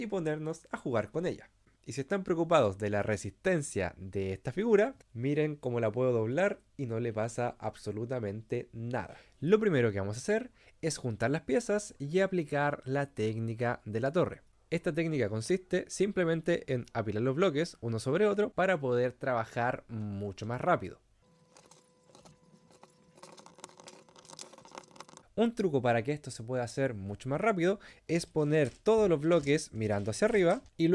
y ponernos a jugar con ella. Y si están preocupados de la resistencia de esta figura, miren cómo la puedo doblar y no le pasa absolutamente nada. Lo primero que vamos a hacer es juntar las piezas y aplicar la técnica de la torre. Esta técnica consiste simplemente en apilar los bloques uno sobre otro para poder trabajar mucho más rápido. Un truco para que esto se pueda hacer mucho más rápido es poner todos los bloques mirando hacia arriba y